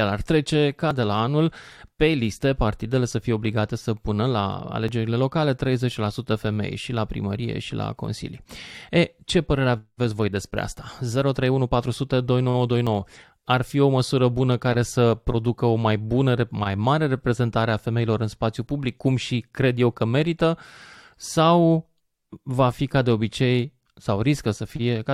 ar trece, ca de la anul, pe liste partidele să fie obligate să pună la alegerile locale 30% femei și la primărie și la consilii. E, ce părere aveți voi despre asta? 031 400 2929 ar fi o măsură bună care să producă o mai bună, mai mare reprezentare a femeilor în spațiu public, cum și cred eu că merită, sau va fi ca de obicei, sau riscă să fie ca